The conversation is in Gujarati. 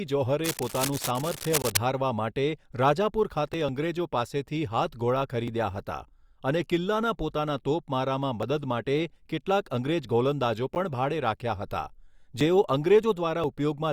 જૌહરે પોતાનું સામર્થ્ય વધારવા માટે રાજાપુર ખાતે અંગ્રેજો પાસેથી હાથગોળા ખરીદ્યા હતા અને કિલ્લાના પોતાના તોપમારામાં મદદ માટે કેટલાંક અંગ્રેજ ગોલંદાજો પણ ભાડે રાખ્યા હતા, જેઓ અંગ્રેજો દ્વારા ઉપયોગમાં